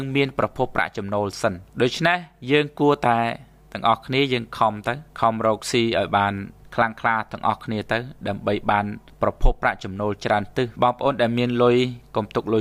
ងមានប្រភពប្រាក់ចំណូលសិនដូច្នេះយើងគួរតែទាំងអស់គ្នាយើងខំទៅខំរកស៊ីឲ្យបានខ្លាំងក្លាទាំងអស់គ្នាទៅដើម្បីបានប្រភពប្រាក់ចំណូលច្រើនទិសបងប្អូនដែលមានលុយកុំទុកលុ